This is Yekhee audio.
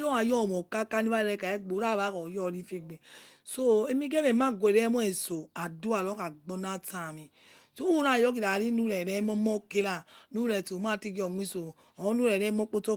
gho yo nuokaka urawa kho re wiagbe so aimie ma ghuire omo ise adua lokha agbo na itsa aami ureyo le omo khira hire gho khui iso or lure amie okposo